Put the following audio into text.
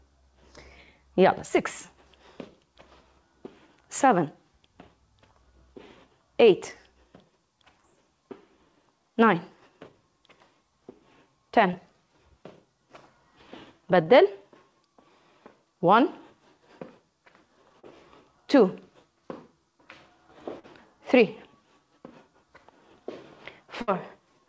يلا 6 7 8 9 10 but then one, two, three, four,